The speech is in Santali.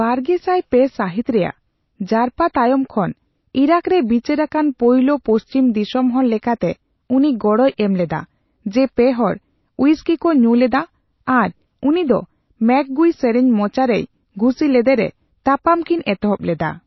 ᱵᱟᱨᱜᱮᱟᱭ ᱯᱮ ᱥᱟᱹᱦᱤᱛ ᱨᱮᱭᱟᱜ ᱡᱟᱨᱯᱟ ᱛᱟᱭᱚᱢ ᱠᱷᱚᱱ ᱤᱨᱟᱠᱨᱮ ᱵᱤᱪᱟᱹᱨ ᱟᱠᱟᱱ ᱯᱳᱭᱞᱳ ᱯᱚᱥᱪᱤᱢ ᱫᱤᱥᱚᱢ ᱦᱚᱲ ᱞᱮᱠᱟᱛᱮ ᱩᱱᱤ ᱜᱚᱲᱚᱭ ᱮᱢᱞᱮᱫᱟ ᱡᱮ ᱯᱮᱦᱚᱲ ᱦᱩᱭᱤᱥᱠᱤᱠᱚ ᱧᱩ ᱞᱮᱫᱟ ᱟᱨ ᱩᱱᱤᱫᱚ ᱢᱮᱹᱠᱜᱩᱭ ᱥᱮᱨᱮᱧ ᱢᱚᱪᱟᱨᱮᱭ ᱜᱷᱩᱥᱤ ᱞᱮᱫᱮᱨᱮ, ᱛᱟᱯᱟᱢ ᱠᱤᱱ ᱮᱛᱚᱦᱚᱵᱽ ᱞᱮᱫᱟ ᱾